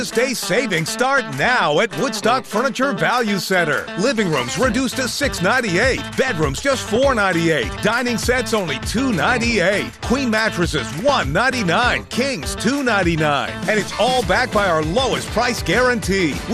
Day savings start now at Woodstock Furniture Value Center. Living rooms reduced to six ninety eight. dollars bedrooms just four ninety eight. dollars dining sets only two ninety eight. dollars queen mattresses $199. kings two ninety nine. dollars And it's all backed by our lowest price guarantee.